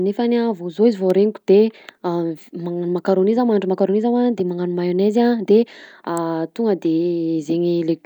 nefany vao zao vo regniko de mivi- magnano makaroni zaho mahandro makaroni zaho a de magnano mayonaise a de tonga de zegny legioma